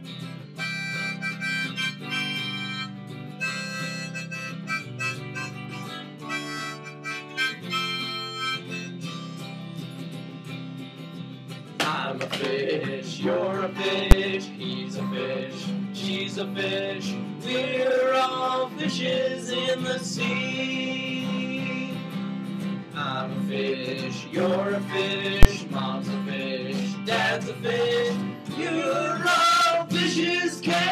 I'm a fish, you're a fish, he's a fish, she's a fish. We're all fishes in the sea. I'm a fish, you're a fish, mom's a fish, dad's a fish. You're all fishes, can't